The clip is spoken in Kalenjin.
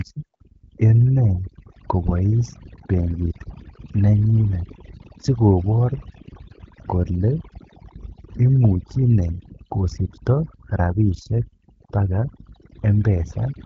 inee kobois benkit nenyinet sikobor kolee imuchi inee kosibto rabishek baka mpesa